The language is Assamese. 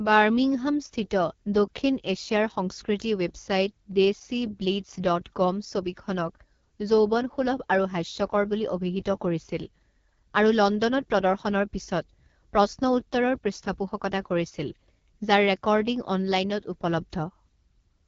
বাৰ্মিংহাম স্থিত দক্ষিণ এছিয়াৰ সংস্কৃতি ৱেবছাইট ডেছিব্লিটজ ডট কম ছবিখনক যৌৱনসুলভ আৰু হাস্যকৰ বুলি অভিহিত কৰিছিল আৰু লণ্ডনত প্ৰদৰ্শনৰ পিছত প্ৰশ্ন উত্তৰৰ পৃষ্ঠপোষকতা কৰিছিল যাৰ ৰেকৰ্ডিং অনলাইনত উপলব্ধ।